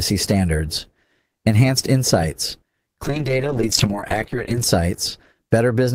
standards. Enhanced insights Clean data leads to more accurate insights, better business